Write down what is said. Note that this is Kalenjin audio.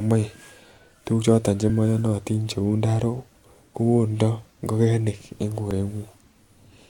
komoi tuguk choton chemoyonotin cheuu ndorook koondoo ngogenik en korengunk,